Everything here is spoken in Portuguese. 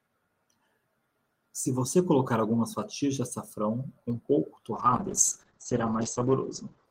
Se você colocar algumas fatias de açafrão um pouco torradas, será mais saboroso.